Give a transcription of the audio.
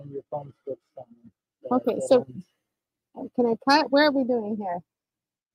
mean, your phone Okay, so can I cut? Where are we doing here?